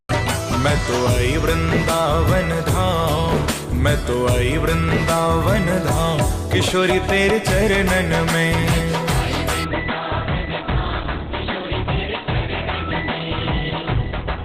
मैं तो आई वृंदावन धाम मैं तो आई वृंदावन धाम किशोरी तेरे चरणन में